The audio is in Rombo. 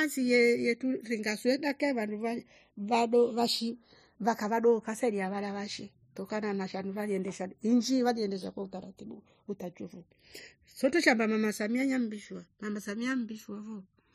kazi ye- yetu venga sweda keva vandu avn vvado vashi vakavado kaseria varavashi tokana na sham vanu eliendesha injii vali endesha kwa utaratibu utachwe voo sotwe mama samia yambishwa mama samia mbishwa vo